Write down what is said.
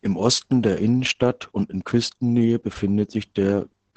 Im Osten der Innenstadt und in Küstennähe befindet sich der